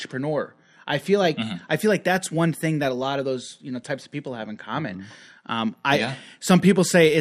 entrepreneur. I feel like mm-hmm. I feel like that's one thing that a lot of those you know types of people have in common. Mm-hmm. Um, I yeah. some people say